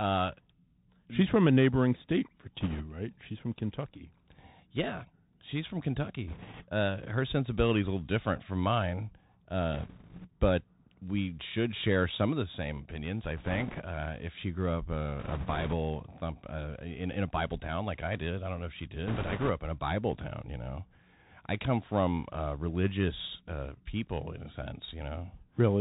Uh, she's from a neighboring state for, to you, right? She's from Kentucky. Yeah, she's from Kentucky. Uh, her is a little different from mine, uh, but we should share some of the same opinions. I think uh, if she grew up a, a Bible thump, uh, in in a Bible town like I did, I don't know if she did, but I grew up in a Bible town. You know, I come from uh, religious uh, people in a sense, you know. Really?